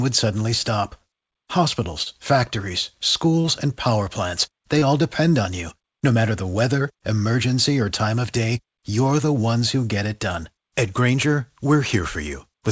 would suddenly stop. Hospitals, factories, schools, and power plants, they all depend on you. No matter the weather, emergency, or time of day, you're the ones who get it done. At Grainger, we're here for you with